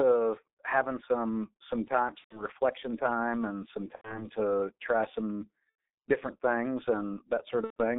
to having some some time, reflection time, and some to try some different things and that sort thing.